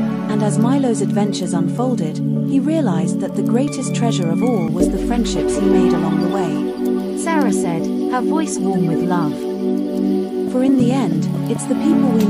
and as Milo's adventures unfolded, he realized that the greatest treasure of all was the friendships he made along the way. Sarah said, her voice warm with love. For in the end, it's the people we